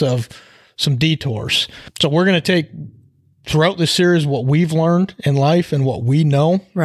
of some detours. So we're going to take throughout this series what we've learned in life and what we know.